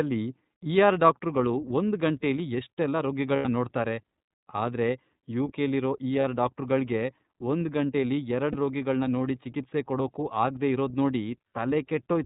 ER ಡಾಕ್ಟ್ರುಗಳು ಒಂದ್ ಗಂಟೆಲಿ ಎಷ್ಟೆಲ್ಲ ರೋಗಿಗಳ್ನ ನೋಡ್ತಾರೆ, ಆದ್ರೆ ಯುಕೆಲಿರೋ ಇಆರ್ ಡಾಕ್ಟ್ರುಗಳ್ಗೆ, ಒಂದ್ ಗಂಟೆಲಿ ಎರಡ್ ರೋಗಿಗಳ್ನ ನೋಡಿ ಚಿಕಿತ್ಸೆ ಕೊಡೋಕೂ ಆಗ್ದೇ ಇರೋದ್ನೋಡಿ ತಲೆಕೆಟ್ಟೋಯ್ತು